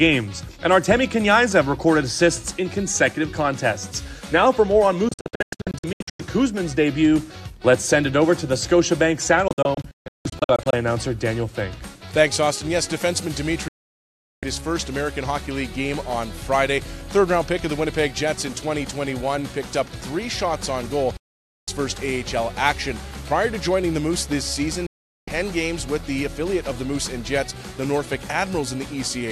games. And Artemii Kniazev recorded assists in consecutive contests. Now, for more on Moose defenseman Dmitry Kuzmin's debut, let's send it over to the Scotiabank Saddledome and Moose play by play announcer Daniel Fink. Thanks, Austin. Yes, defenseman Dmitry his first American Hockey League game on Friday. Third round pick of the Winnipeg Jets in 2021, picked up three shots on goal first AHL action. Prior to joining the Moose this season, 10 games with the affiliate of the Moose and Jets, the Norfolk Admirals in the ECHL,